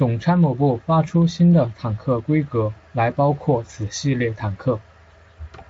总参谋部发出新的坦克规格来包括此系列坦克。